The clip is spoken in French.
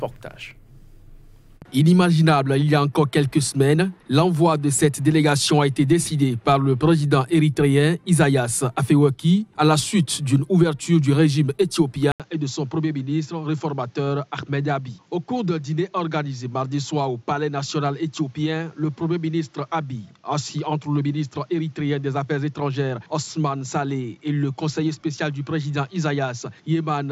Reportage. Inimaginable il y a encore quelques semaines, l'envoi de cette délégation a été décidé par le président érythréen Isaias Afewaki à la suite d'une ouverture du régime éthiopien et de son premier ministre réformateur Ahmed Abiy. Au cours d'un dîner organisé mardi soir au Palais national éthiopien, le premier ministre Abiy, assis entre le ministre érythréen des Affaires étrangères Osman Saleh et le conseiller spécial du président Isaias Yeman